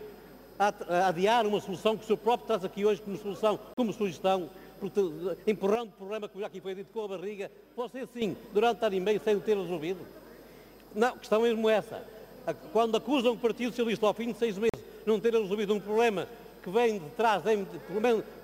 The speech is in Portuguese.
a eh, adiar uma solução que o senhor próprio traz aqui hoje como solução, como sugestão, empurrando o problema, que já aqui foi dito, com a barriga, ser assim, durante um ano e meio, sem o ter resolvido? Não, a questão é mesmo essa. Quando acusam o Partido Socialista ao fim de seis meses não ter resolvido um problema que vem de trás, pelo menos,